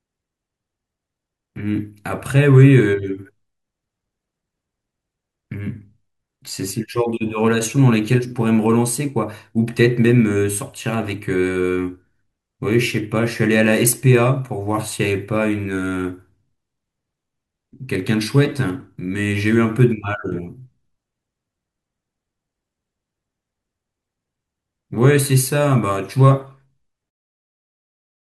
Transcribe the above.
mm. Après, oui, euh, mm. C'est c'est le genre de, de relation dans lesquelles je pourrais me relancer, quoi. Ou peut-être même euh, sortir avec. Euh, oui, je sais pas. Je suis allé à la SPA pour voir s'il n'y avait pas une euh, quelqu'un de chouette, mais j'ai eu un peu de mal. euh. Ouais, c'est ça. Bah, tu vois, c'est vrai que Sylvie, elle bougeait pas